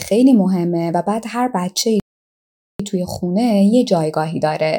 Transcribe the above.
خیلی مهمه و بعد هر بچه ای توی خونه یه جایگاهی داره